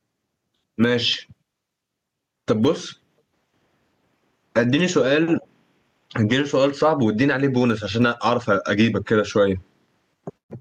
ماشي طب بص اديني سؤال اديني سؤال صعب واديني عليه بونس عشان اعرف اجيبك كده شوية